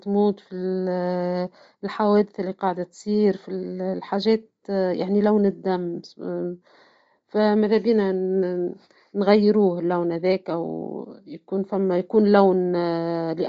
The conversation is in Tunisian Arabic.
تموت ، الحوادث لي قاعدة تصير ، الحاجات يعني لون الدم ، فماذا بينا نغيروه اللون هذاكا وبكون فما يكون لون ،